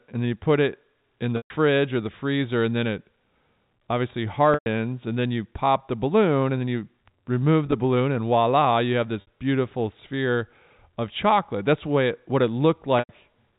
and then you put it in the fridge or the freezer and then it obviously hardens, and then you pop the balloon, and then you remove the balloon, and voila, you have this beautiful sphere of chocolate. That's what it, what it looked like